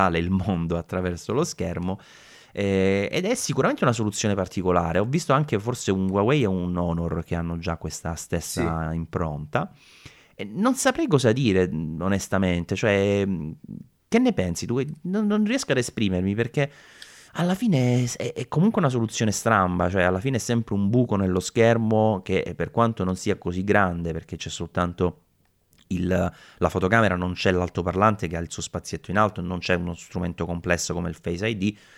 il mondo attraverso lo schermo. Eh, ed è sicuramente una soluzione particolare. Ho visto anche forse un Huawei e un Honor che hanno già questa stessa sì. impronta. E non saprei cosa dire, onestamente. Cioè, mm, che ne pensi tu? Non, non riesco ad esprimermi perché alla fine è, è, comunque una soluzione stramba, cioè alla fine è sempre un buco nello schermo che per quanto non sia così grande perché c'è soltanto il, la fotocamera, non c'è l'altoparlante che ha il suo spazietto in alto, non c'è uno strumento complesso come il Face ID.